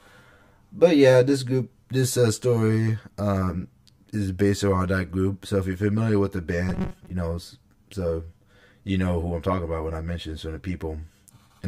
But yeah, this group this uh, story um, is based around that group. So if you're familiar with the band, you know, so you know who I'm talking about when I mention some of the people in